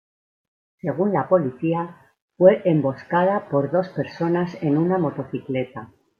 Según la policía, fue emboscada por dos personas en una motocicleta.